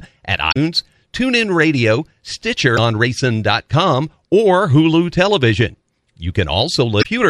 at iTunes, TuneIn Radio, Stitcher, rappinonracing.com, or Hulu Television. You can also listen computer,